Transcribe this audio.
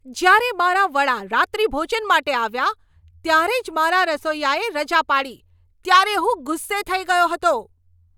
જ્યારે મારા વડા રાત્રિભોજન માટે આવ્યા ત્યારે જ મારા રસોઈયાએ રજા પાડી ત્યારે હું ગુસ્સે થઈ ગયો હતો.